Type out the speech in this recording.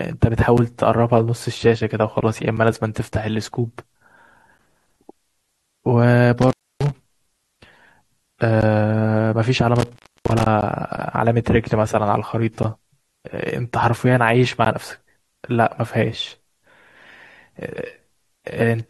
انت بتحاول تقربها لنص الشاشة كده وخلاص يا اما لازم تفتح السكوب وبرضه آه مفيش علامة علامة رجل مثلا على الخريطة آه، انت حرفيا عايش مع نفسك لا مفيهاش آه، آه، انت